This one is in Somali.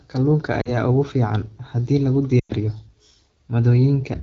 kalluunka ayaa ugu fiican haddii lagu diyaariyo maaddooyinka